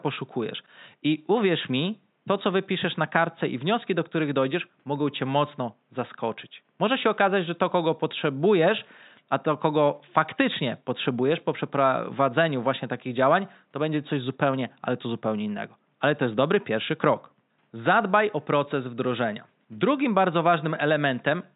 poszukujesz. I uwierz mi, to, co wypiszesz na kartce i wnioski, do których dojdziesz, mogą cię mocno zaskoczyć. Może się okazać, że to, kogo potrzebujesz, a to, kogo faktycznie potrzebujesz po przeprowadzeniu właśnie takich działań, to będzie coś zupełnie, ale to zupełnie innego. Ale to jest dobry pierwszy krok. Zadbaj o proces wdrożenia. Drugim bardzo ważnym elementem